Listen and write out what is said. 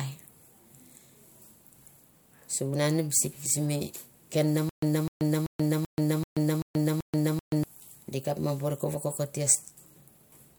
surnan simsimi ken nama di ka ma bur ko ko vokotia st